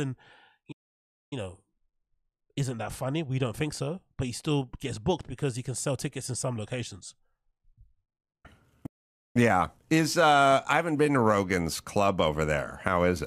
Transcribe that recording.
you know, isn't that funny. We don't think so, but he still gets booked because he can sell tickets in some locations. Yeah, is uh, I haven't been to Rogan's club over there. How is it?